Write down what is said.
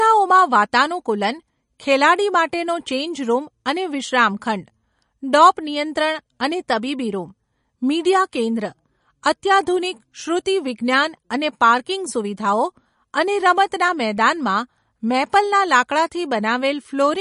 સુવિધાઓમાં વાતાનુકૂલન, ખેલાડી માટેનો ચેન્જ રૂમ અને વિશ્રામખંડ, ડોપ નિયંત્રણ અને તબીબી રૂમ, મીડિયા કેન્દ્ર, અત્યાધુનિક શ્રુતિવિજ્ઞાન અને પાર્કિંગ સુવિધાઓ અને રમતના મેદાનમાં મેપલના લાકડાથી બનાવેલ ફ્લોરિંગનો